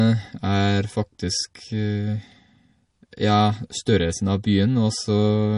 er faktisk, ja, størrelsen av byen, og så,